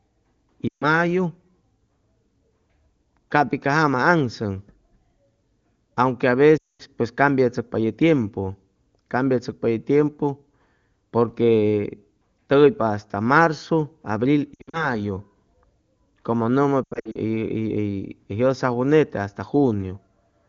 y mayu cap pi ca jama aŋsʉŋ aunque aveces pues cambiachʉcpa ye tiempu cambiachʉcpa ye tiempu porque tʉgaypa hasta marzu, abril y mayu como nʉmʉypa hʉy hʉy hʉy jʉsajwʉ hasta juniu